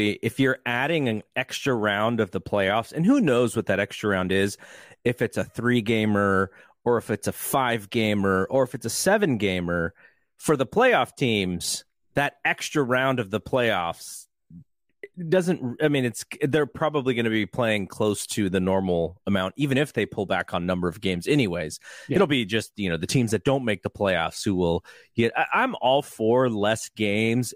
if you're adding an extra round of the playoffs, and who knows what that extra round is, if it's a 3 gamer or if it's a 5 gamer or if it's a 7 gamer for the playoff teams, that extra round of the playoffs doesn't i mean it's they're probably going to be playing close to the normal amount even if they pull back on number of games anyways yeah. it'll be just you know the teams that don't make the playoffs who will get I, am all for less games